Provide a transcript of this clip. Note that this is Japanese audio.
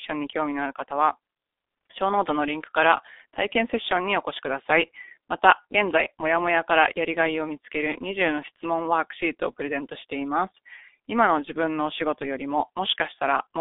ションに興味のある方は小ノートのリンクから体験セッションにお越しください。また、現在、もやもやからやりがいを見つける20の質問ワークシートをプレゼントしています。今の自分のお仕事よりも、もしかしたらも